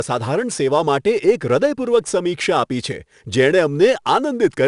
અસાધારણ સેવા માટે એક હૃદયપૂર્વક સમીક્ષા આપી છે, જેણે અમને આનંદિત